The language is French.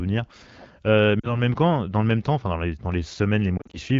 souvenir. Euh, mais même dans le même temps, enfin dans les, semaines, les mois qui suivent,